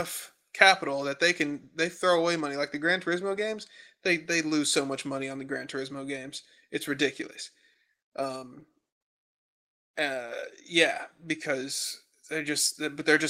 enough capital that they can they throw away money like the Gran Turismo games. They they lose so much money on the Gran Turismo games, it's ridiculous. Um, uh, yeah, because they're just, but they're just